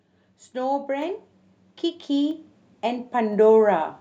Snowbrand Kiki and Pandora